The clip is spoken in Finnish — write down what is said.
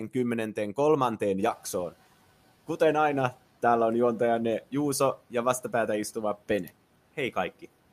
23. jaksoon. Kuten aina, täällä on juontajanne Juuso ja vastapäätä istuva Pene. Hei kaikki.